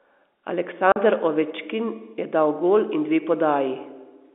Aleksander Ovečkin je dal gol in dve podaji.